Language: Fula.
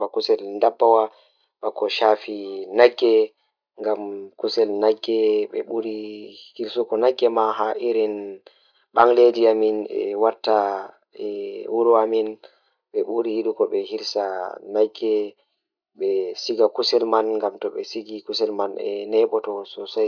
tawa njamaaji naatude kadi njamaaji hoore. Njamaaji goɗɗo ɗum njamaaji rewɓe faɗɗi ngal sabu ɗum njiddaade feere ngam ko keɓe njiddaade so ƴeewte feere ngal. Kadi fiyaangu ngal ko feere feere sabu njamaaji yasi njiddaade rewɓe njiddaade laawol.